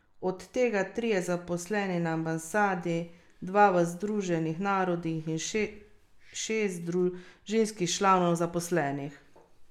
Od tega trije zaposleni na ambasadi, dva v Združenih narodih in še šest družinskih članov zaposlenih.